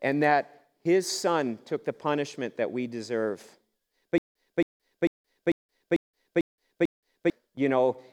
and that his Son took the punishment that we deserve. But you know,